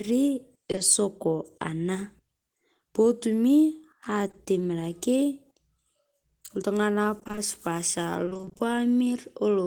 esoko anaa pootumi atimiraki ltung'ana epashpaasha lopuo amir